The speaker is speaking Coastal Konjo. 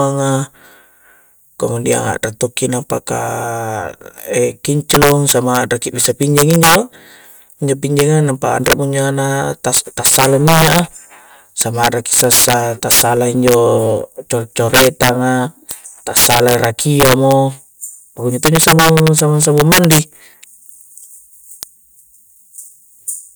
kemudian a'ra to'ki napaka e' kinclong, samang a'ra ki bissa' pinyyi'ng njo' do injo' pinyyi'nga nampa anre'mo nya'na tas-tassala minya'a, samang ara'ki sassa' tassala injo' co'-coretanga' tassala raki'a mo pakunjo to' sabung, sabung-sabung mandi